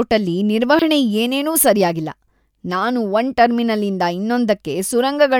ಏರ್‌ಪೋರ್ಟಲ್ಲಿ ನಿರ್ವಹಣೆ ಏನೇನೂ ಸರ್ಯಾಗಿಲ್ಲ. ನಾನು ಒಂದ್ ಟರ್ಮಿನಲ್‌ ಇಂದ ಇನ್ನೊಂದಕ್ಕೆ ಸುರಂಗಗಳ್